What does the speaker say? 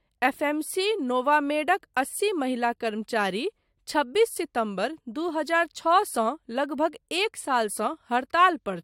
FMC नोवामेडक अस्सी महिला कर्मचारी छब्बीस सितम्बर, दू हजार छओ सँ लगभग एक सालसँ हड़ताल पर